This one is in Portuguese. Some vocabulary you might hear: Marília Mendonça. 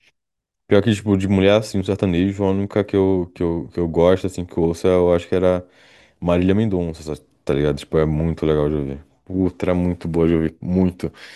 Pior que, tipo, de mulher, assim, no sertanejo, a única que eu, que eu, que eu gosto, assim, que eu ouço, eu acho que era Marília Mendonça, sa- tá ligado? Tipo, é muito legal de ouvir. Puta, era muito boa de ouvir, muito.